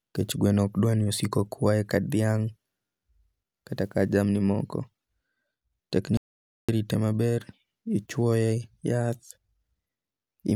Nikech gwano ok dwa ni osik okwaye ka dhiang' kata ka jamni moko. Tek ni iserite maber, ichwoye yath,